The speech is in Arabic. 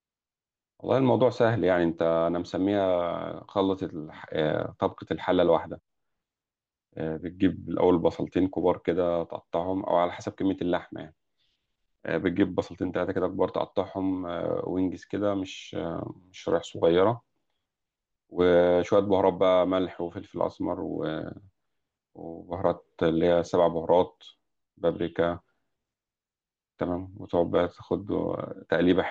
والله الموضوع سهل يعني انت انا مسميها خلطة الح... آه، طبقة الحلة الواحدة آه، بتجيب الاول بصلتين كبار كده تقطعهم او على حسب كمية اللحمة يعني آه، بتجيب بصلتين تلاتة كده كبار تقطعهم آه، وينجز كده مش آه، مش شرايح صغيرة وشوية بهارات بقى ملح وفلفل أسمر و- وبهارات اللي هي سبع بهارات بابريكا تمام وتقعد بقى تاخد تقليبة